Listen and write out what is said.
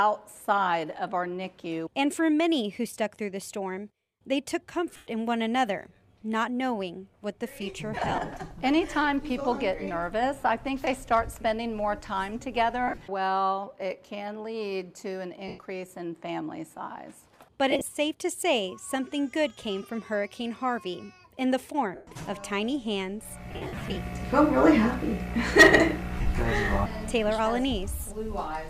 outside of our NICU. And for many who stuck through the storm, they took comfort in one another, not knowing what the future held. Anytime people get nervous, I think they start spending more time together. Well, it can lead to an increase in family size. But it's safe to say something good came from Hurricane Harvey in the form of tiny hands and feet. I'm really happy. Taylor Alanis,